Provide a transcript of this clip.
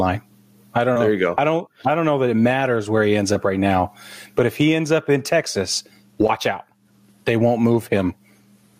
I don't know. There you go. I don't I don't know that it matters where he ends up right now, but if he ends up in Texas, watch out. They won't move him